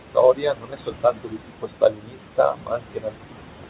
storia non è soltanto di tipo stalinista ma anche nazista.